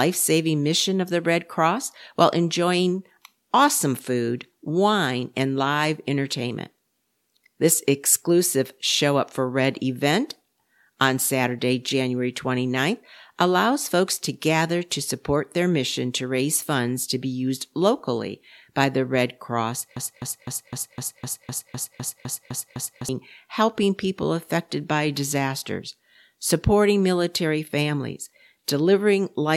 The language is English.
saving mission of the Red Cross while enjoying awesome food, wine, and live entertainment. This exclusive Show Up for Red event on Saturday, January 29th, allows folks to gather to support their mission to raise funds to be used locally by the Red Cross helping people affected by disasters supporting military families, delivering life